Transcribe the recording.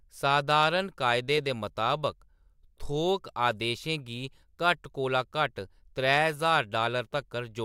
सधारण कायदे दे मताबक थोक अदेशें गी घट्ट कोला घट्ट त्रै ज्हार डालर तक्कर